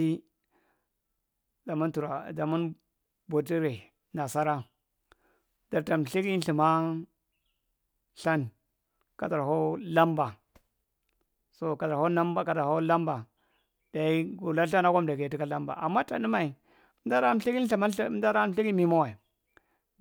zaman boutre nasara jarta mthiri lthima lithan kaɗar ho lamba so kaɗar ho numba kadar ho lamba dayi guwula ltha akwa ndagku yae tuku klamba amma tanime umdada lthiri minawa